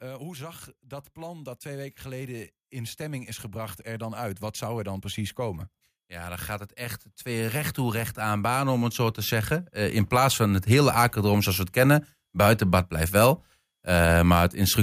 Eh, hoe zag dat plan dat twee weken geleden in stemming is gebracht er dan uit? Wat zou er dan precies komen? Ja, dan gaat het echt twee recht toe recht aan banen, om het zo te zeggen. Eh, in plaats van het hele akerdroom zoals we het kennen, buitenbad blijft wel. Eh, maar het